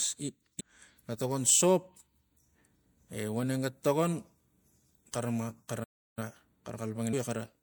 ga tagon sop? E voneng ga tagon xara ma xara xara